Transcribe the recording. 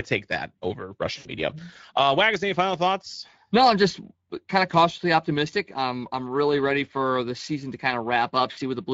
take that over Russian media. Mm-hmm. Uh, Waggers, any final thoughts? No, I'm just kind of cautiously optimistic. Um, I'm really ready for the season to kind of wrap up, see where the